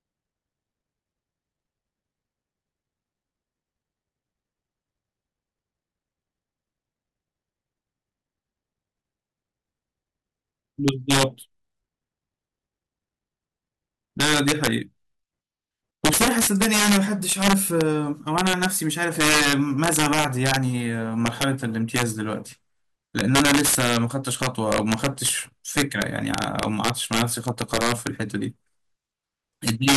بالظبط لا لا دي حقيقة وبصراحة صدقني يعني محدش عارف آه، أو أنا عن نفسي مش عارف إيه ماذا بعد يعني آه، مرحلة الامتياز دلوقتي لأن أنا لسه ما خدتش خطوة أو ما خدتش فكرة يعني آه، أو ما قعدتش مع نفسي خدت قرار في الحتة دي الدنيا